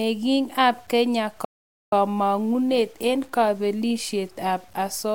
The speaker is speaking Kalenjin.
mengig ap Kenya kamangunet en kapelisiet ap osooya,